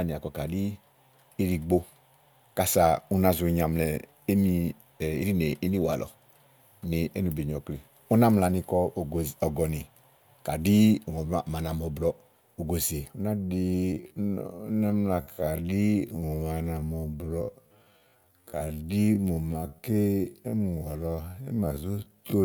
banì ià kà ɖí íɖigbo kása ú náa zo nyaàmlɛ émì íɖìnè ínìwa lɔ ni éènòbí nyòo ɔkle ú ná mla ni kɔ ògòzè, ɔ̀gɔ̀nì kɔ kà ɖí ùŋò màa na mù ɔblɔ̀ɔ, ògòzè ná ɖi ùŋò máaké na mù ɔblɔɔ̀ émi ìŋòwàlɔ é mà zó